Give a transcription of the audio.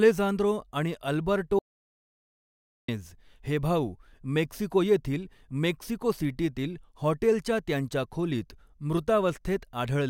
Alejandro आणि Alberto हे भाऊ मेक्सिको येथील मेक्सिको सिटीतील हॉटेलच्या त्यांच्या खोलीत मृतावस्थेत आढळले.